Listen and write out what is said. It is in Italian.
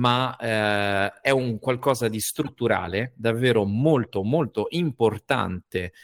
ma eh, è un qualcosa di strutturale, davvero molto, molto importante